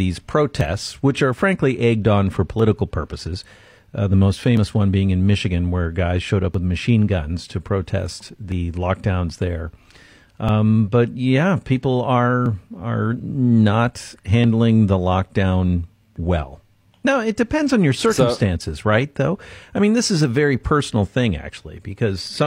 these protests, which are frankly egged on for political purposes. Uh, the most famous one being in Michigan, where guys showed up with machine guns to protest the lockdowns there. Um, but yeah, people are are not handling the lockdown well. No, it depends on your circumstances, so, right? Though, I mean, this is a very personal thing, actually, because some